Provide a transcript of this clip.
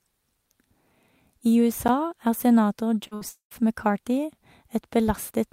I USA er senator Joseph McCarthy et belastet